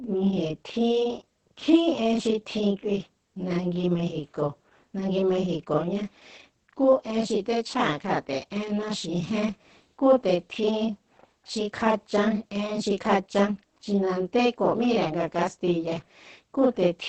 ijin tjin kjin eén xi tjin k'ui nangui mejico nangui mejicoñá ku én xi techja'an kjat'e én naxijen ku te tjin xi kjachan en xi kjachan chinanteco m'íre nga castiya ku te